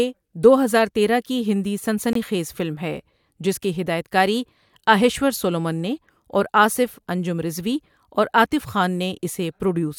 دو ہزار تیرہ کی ہندی سنسنی خیز فلم ہے جس کی ہدایت کاری اہیشور سولومن نے اور آصف، انجم رضوی اور عاطف خان نے اسے پروڈیوس